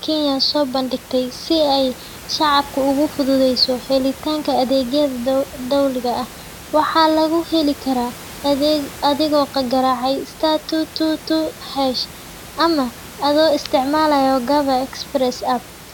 Kenya soo bandhigtay si ay shacabka ugu fududeyso helitaanka adeegyada dowliga ah. Waxaa lagu heli karaa adigoo garaacaya sta two two two h ama adoo isticmaalaya Gava Express App,